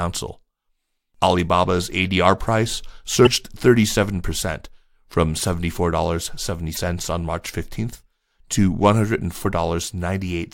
Council. Alibaba's ADR price surged 37% from $74.76 on March 15th to $104.98